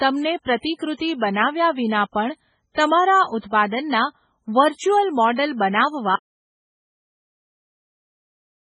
તમને પ્રતિકૃતિ બનાવ્યા વિના પણ તમારા ઉત્પાદનના વર્ચ્યુઅલ મોડલ બનાવવા